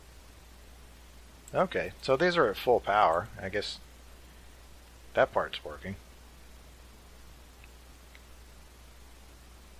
Okay, so these are at full power. I guess that part's working.